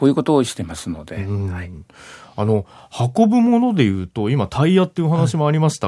ういうことをしてますので、はい、あの運ぶものでいうと今タイヤっていう話もありました